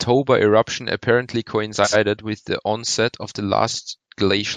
Toba eruption apparently coincided with the onset of the last glacial